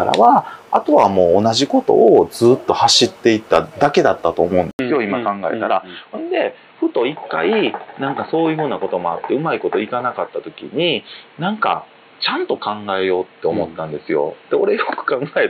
らは、あとはもう同じことをずっと走っていっただけだったと思うんですよ、今考えたら。ほんでふと一回なんかそういうふうなこともあってうまいこといかなかった時になんかちゃんと考えようって思ったんですよ。で俺よく考え